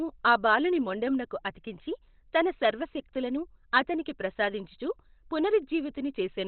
ఆ బాలుని మొండెమునకు అతికించి తన సర్వ శక్తులను అతనికి ప్రసాదించుచు పునరుజ్జీవితుని చేసెను.